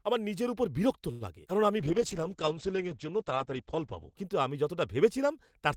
আমার নিজের ওপর বিরক্ত লাগে, কারণ আমি ভেবেছিলাম কাউন্সেলিংয়ের জন্য তাড়াতাড়ি ফল পাবো কিন্তু আমি যতটা ভেবেছিলাম তার